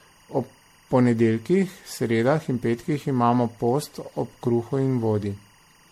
Ob ponedeljkih, sredah in petkih imamo post ob kruhu in vodi.